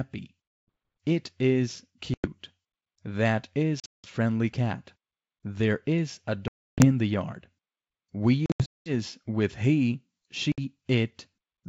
happy. It is cute. That is a friendly cat. There is a dog in the yard. We use is with he, she, it,